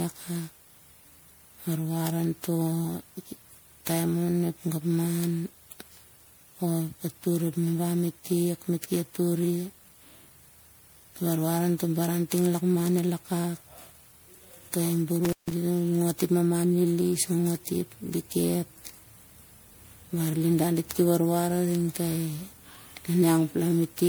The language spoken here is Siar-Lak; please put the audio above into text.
i wakwak. warwar on ep gapman o ep memba, warwar on toh baran ting lakman el wakak, gong ati ep mamam lilis gong ati ep bikhet. kai bun dit ki warwar on kai nanat